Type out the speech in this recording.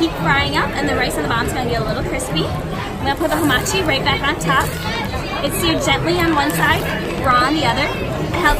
keep frying up and the rice on the bottom's gonna get a little crispy. I'm gonna put the hamachi right back on top. It's seared gently on one side, raw on the other. It helps